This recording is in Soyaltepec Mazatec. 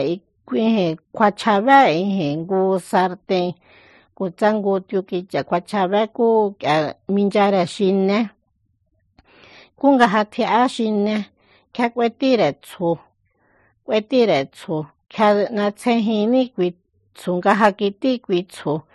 kjua luachjabé ngu sarten kutsa ngu tiukicha kuachjabe ku k'ia minchyare xiné kunga ja tji'a xine kjia k'uetíre tsu- k'uetíre tsju kjia n'astjejíní kui tsju nga ja kití kui tsju